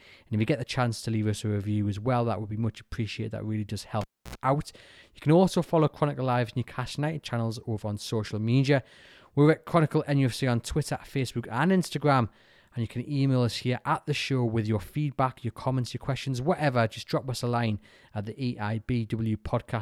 And if you get the chance to leave us a review as well, that would be much appreciated. That really does help out. You can also follow Chronicle Live's Newcastle United channels over on social media. We're at Chronicle NUFC on Twitter, Facebook, and Instagram. And you can email us here at the show with your feedback, your comments, your questions, whatever. Just drop us a line at the EIBW podcast